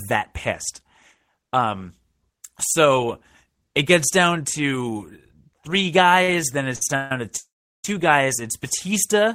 that pissed. Um, so it gets down to three guys, then it's down to two guys. It's Batista.